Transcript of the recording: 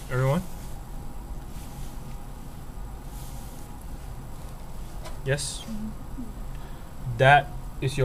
Everyone? Yes? Mm -hmm. That is